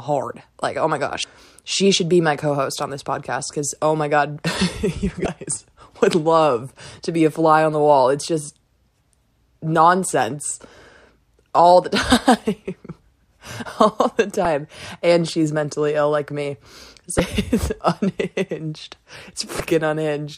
hard. Like, oh my gosh. She should be my co-host on this podcast cuz oh my god, you guys would love to be a fly on the wall. It's just nonsense all the time. all the time. And she's mentally ill like me. So it's unhinged. It's freaking unhinged.